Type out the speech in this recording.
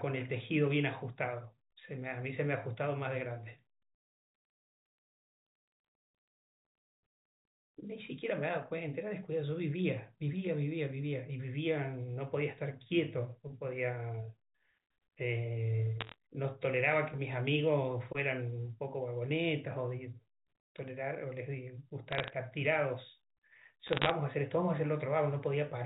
con el tejido bien ajustado. Se me- a mí se me ha ajustado más de grande. Ni siquiera me daba cuenta, era descuidado. Yo vivía, vivía, vivía, vivía. Y vivía, no podía estar quieto, no podía. eh, no toleraba que mis amigos fueran un poco vagonetas o de tolerar o les de- gustara estar tirados. So, vamos a hacer esto, vamos a hacer lo otro, vamos, no podía